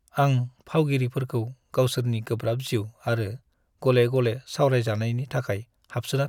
आं फावगिरिफोरखौ गावसोरनि गोब्राब जिउ आरो गले-गले सावरायजानायनि थाखाय हाबसोना